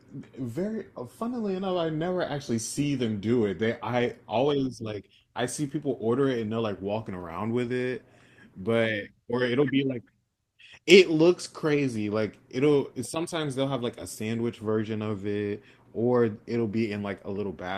very funnily enough, I never actually see them do it. They I always like I see people order it and they're like walking around with it, but or it'll be like it looks crazy. Like it'll sometimes they'll have like a sandwich version of it or it'll be in like a little